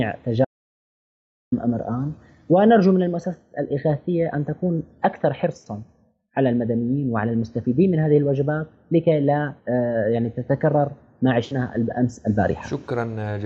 تجاوز اهم امر الان ونرجو من المؤسسة الإغاثية أن تكون أكثر حرصا على المدنيين وعلى المستفيدين من هذه الوجبات لكي لا آه، يعني تتكرر ما عشناه أمس البارحة شكرا